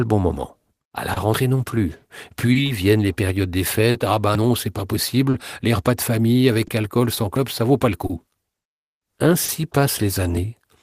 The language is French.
le bon moment. À la rentrée non plus. Puis viennent les périodes des fêtes. Ah ben non, c'est pas possible. Les repas de famille avec alcool, sans clope, ça vaut pas le coup. Ainsi passent les années